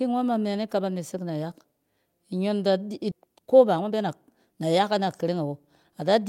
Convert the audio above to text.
ngͻn ma mɛ ni kɛ ba nasek nayak, inyon da-ida ko ba ngͻn bɛ nak-nayak e nakereng awo, ada